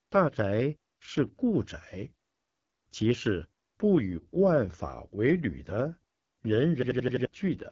大宅是故宅，即是不与万法为侣的人人具的